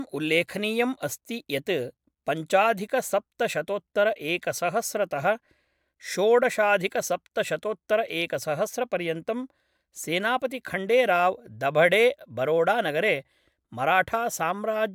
उल्लेखनीयम् अस्ति यत् पञ्चाधिकसप्तशतोत्तरएकसहस्रतः षोडशाधिकसप्तशतोत्तरएकसहस्रपर्यन्तं सेनापतिखण्डेराव दभडे बरोडानगरे मराठासाम्राज्यसैनिकानां